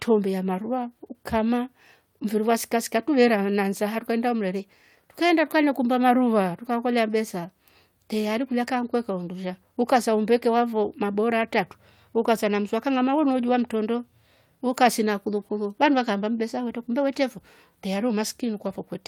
Utombia marua ukama mviruwa sikasika tuvera hanansa tukaenda mrere tukaenda tukana maruva tukaokolia besa teyari kula kwa nkweko hundusha ukasa humbeke wavo mabora tatu ukanasa mswak kanga mawejua ntondo ukasi na kulukulu vandwa kanga mbesa wete kumba wetiavo tayari umaskini kwavo kwetefo